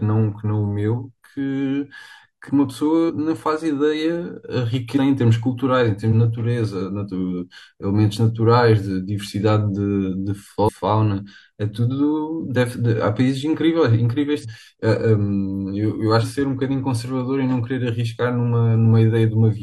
não, que não o meu, que, uma pessoa não faz ideia a riqueza tem em termos culturais, em termos de natureza, natu- elementos naturais, de diversidade de, de flora fauna. É tudo. Deve, de- há países incríveis, incríveis eh, hum, eu, eu ser um bocadinho conservador e não querer arriscar numa, numa ideia de uma